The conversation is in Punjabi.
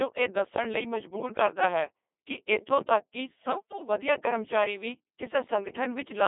ਇਹ ਦੱਸਣ ਲਈ ਮਜ਼ਬੂਰ ਕਰਦਾ ਹੈ ਕਿ ਇੱਥੋਂ ਤੱਕ ਕਿ ਸਭ ਤੋਂ ਵਧੀਆ ਕਰਮਚਾਰੀ ਵੀ ਕਿਸੇ ਸੰਗਠਨ ਵਿੱਚ